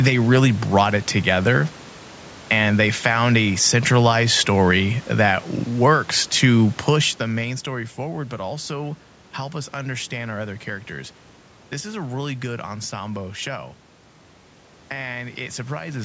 they really brought it together and they found a centralized story that works to push the main story forward, but also help us understand our other characters. This is a really good ensemble show. And it surprises